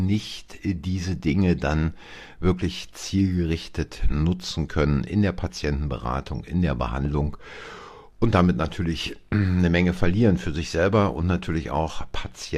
nicht diese Dinge dann wirklich zielgerichtet nutzen können in der Patientenberatung, in der Behandlung und damit natürlich eine Menge verlieren für sich selber und natürlich auch Patienten,